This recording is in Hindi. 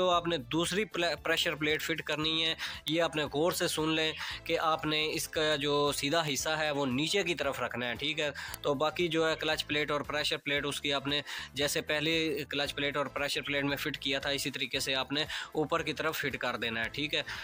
जो आपने दूसरी प्रेशर प्लेट फिट करनी है ये अपने गौर से सुन लें कि आपने इसका जो सीधा हिस्सा है वो नीचे की तरफ रखना है ठीक है तो बाकी जो है क्लच प्लेट और प्रेशर प्लेट उसकी आपने जैसे पहले क्लच प्लेट और प्रेशर प्लेट में फ़िट किया था इसी तरीके से आपने ऊपर की तरफ फिट कर देना है ठीक है